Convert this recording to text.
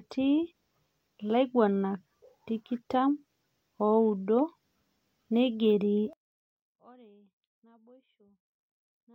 natii ilaguranak tikitam oudo, neigeri ore naboisho na